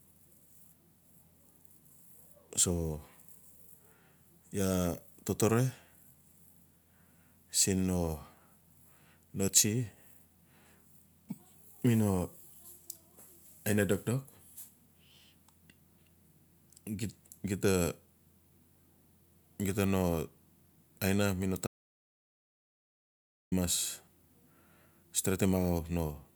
So iaa totore siin no tsi. mi no aina dokdok. gita no aina mino tamat mas stret axau no